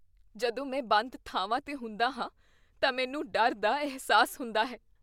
ਜਦੋਂ ਮੈਂ ਬੰਦ ਥਾਵਾਂ 'ਤੇ ਹੁੰਦਾ ਹਾਂ ਤਾਂ ਮੈਨੂੰ ਡਰ ਦਾ ਅਹਿਸਾਸ ਹੁੰਦਾ ਹੈ।